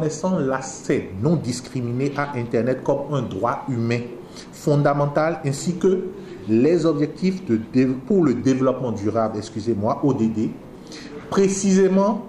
l'accès non discriminé à Internet comme un droit humain fondamental ainsi que les objectifs pour le développement durable, excusez-moi, ODD, précisément